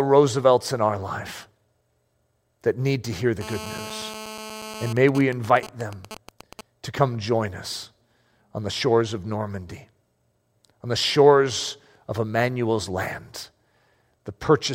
Roosevelts in our life that need to hear the good news. And may we invite them to come join us on the shores of Normandy, on the shores of Emmanuel's land, the purchased